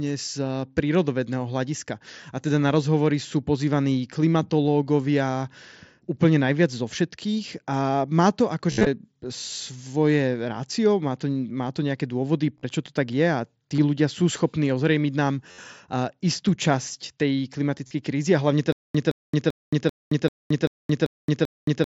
z prírodovedného hľadiska. A teda na rozhovory sú pozývaní klimatológovia, úplne najviac zo všetkých a má to akože svoje rácio, má to, má to nejaké dôvody, prečo to tak je a tí ľudia sú schopní ozrejmiť nám istú časť tej klimatické krízy a hlavne teda